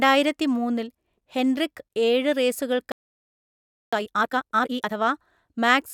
രണ്ടായിരത്തിമൂന്നിൽ, Hendrick ഏഴ് റേസുകൾക്കായി ARCA RE അഥവാ മാക്സ്